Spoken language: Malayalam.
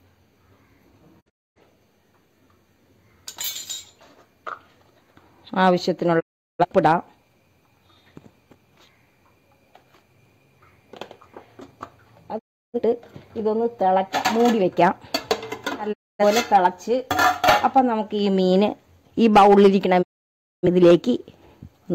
ആവശ്യത്തിനുള്ള ഉപ്പിടാം അത് കഴിഞ്ഞിട്ട് ഇതൊന്ന് തിളക്ക മൂടി വയ്ക്കാം നല്ലതുപോലെ തിളച്ച് അപ്പം നമുക്ക് ഈ മീൻ ഈ ബൗളിലിരിക്കുന്ന നമുക്കിതിലേക്ക്